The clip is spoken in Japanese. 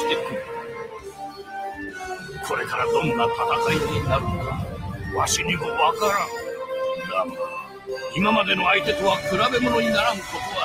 てくるこれからどんな戦いになるのかわしにもわからんだが今までの相手とは比べ物にならんことは